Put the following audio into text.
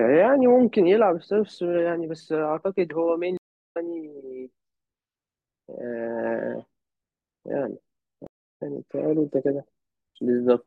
يعني ممكن يلعب بس يعني بس اعتقد هو مينلي يعني آه يعني يعني تعالوا انت كده بالظبط